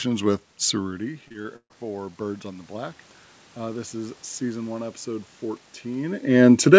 with Cerruti here for Birds on the Black. Uh, this is season one, episode 14. And today